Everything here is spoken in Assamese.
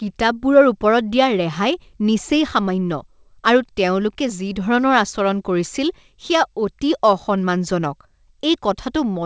কিতাপবোৰৰ ওপৰত দিয়া ৰেহাই নিচেই সামান্য আৰু তেওঁলোকে যি ধৰণৰ আচৰণ কৰিছিল সেয়া অতি অসন্মানজনক। এই কথাটো